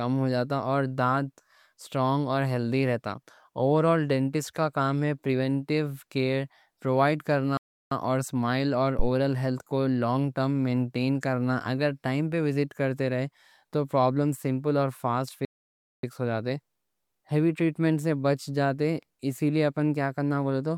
کم ہو جاتا ہے۔ اور دانت سٹرونگ اور ہیلدی رہتا۔ اوورآل ڈینٹسٹ کا کام ہے پرِوینٹِو کیر پرووائیڈ کرنا، اور سمائل اور اورل ہیلتھ کو لانگ ٹرم مینٹین کرنا۔ اگر ٹائم پہ وزٹ کرتے رہے تو پرابلم سمپل اور فاسٹ فکس ہو جاتے۔ اگر ٹریٹمنٹ یا فِلنگ کرانا ہے تو ٹائم تھوڑا زیادہ لگتا ہے۔ ہیوی ٹریٹمنٹ سے بچ جاتے ہیں، اِس لئے اپن کیا کرنا بولے تو۔